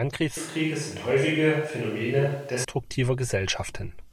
Angriffskriege sind häufige Phänomene destruktiver Gesellschaften.